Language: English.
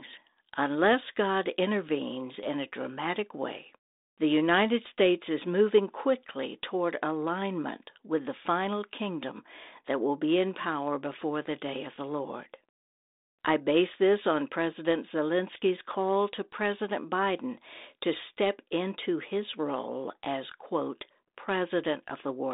Unless God intervenes in a dramatic way, the United States is moving quickly toward alignment with the final kingdom that will be in power before the day of the Lord. I base this on President Zelensky's call to President Biden to step into his role as, quote, President of the